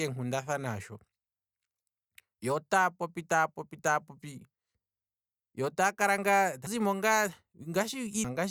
eenkunda thana osho yoo taa popi ta popi, yo otaakala zimo ngaa iinima ngaashi